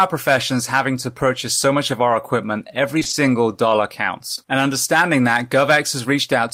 professions, having to purchase so much of our equipment, every single dollar counts. And understanding that, GovX has reached out